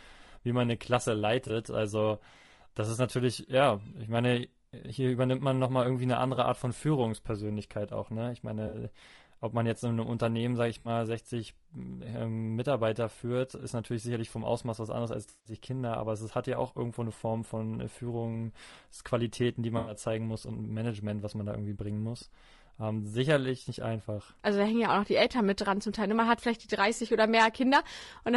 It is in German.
wie man eine Klasse leitet. Also das ist natürlich, ja, ich meine, hier übernimmt man nochmal irgendwie eine andere Art von Führungspersönlichkeit auch, ne? Ich meine, ob man jetzt in einem Unternehmen, sage ich mal, 60 ähm, Mitarbeiter führt, ist natürlich sicherlich vom Ausmaß was anderes als Kinder, aber es ist, hat ja auch irgendwo eine Form von äh, Führungsqualitäten, die man zeigen muss und Management, was man da irgendwie bringen muss. Ähm, sicherlich nicht einfach. Also da hängen ja auch noch die Eltern mit dran zum Teil. Man hat vielleicht die 30 oder mehr Kinder und dann